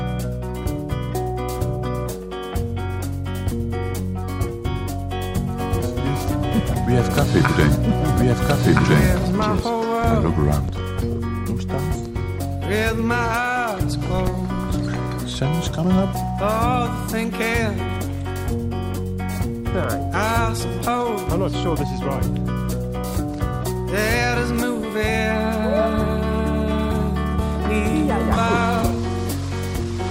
happy today. Mm. He enjoys. it. I look around. With my eyes closed. Sun's coming up. Oh, thinking. No. I suppose. I'm not sure this is right. That is moving. Yeah, yeah.